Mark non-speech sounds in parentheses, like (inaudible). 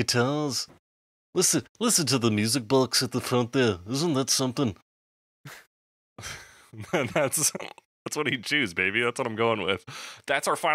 guitars. Listen, listen to the music box at the front there. Isn't that something? (laughs) that's that's what he choose, baby. That's what I'm going with. That's our final